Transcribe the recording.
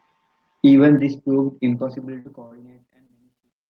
Even this proved impossible to coordinate, and many ships wandered